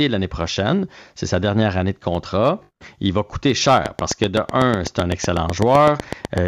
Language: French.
l'année prochaine, c'est sa dernière année de contrat. Il va coûter cher parce que de un, c'est un excellent joueur, euh,